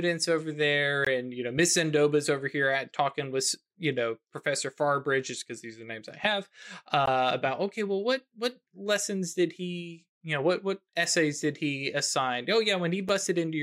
students over there, and you know Miss Endoba's over here at talking with you know Professor Farbridge, just because these are the names I have, uh, about okay, well, what what lessons did he you know what what essays did he assign oh yeah when he busted into